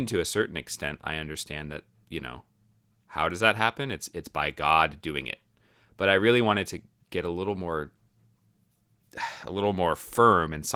to a certain extent, I understand that, you know, how does that happen? It's, it's by God doing it. But I really wanted to get a little more, a little more firm and